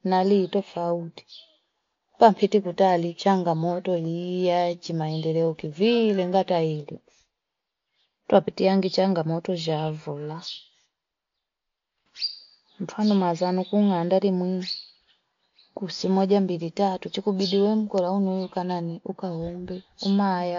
nalii tofauti, pampiti kutali changa moto iiya chimaendeleo kiviile ngata yendu twapitiagi changamoto za avola mfano maza kuhandali mwi kusimoja mbili tatu chikubidi we mkola uni kanani ukawombe umayaa